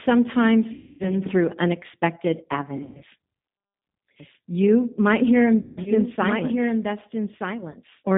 sometimes through unexpected avenues. You might hear him best in silence or